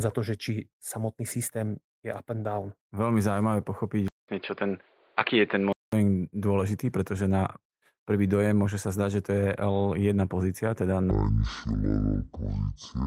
za to, že či samotný systém je up and down. Veľmi zaujímavé pochopiť vlastne, čo ten, aký je ten monitoring dôležitý, pretože na prvý dojem môže sa zdať, že to je L1 pozícia, teda najnižší level pozície,